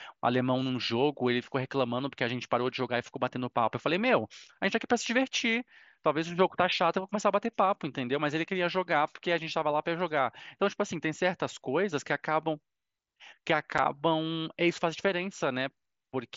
um alemão num jogo, ele ficou reclamando porque a gente parou de jogar e ficou batendo papo. Eu falei, meu, a gente tá aqui pra se divertir. Talvez o jogo tá chato, eu vou começar a bater papo, entendeu? Mas ele queria jogar porque a gente tava lá pra jogar. Então, tipo assim, tem certas coisas que acabam, que acabam, é isso faz diferença, né?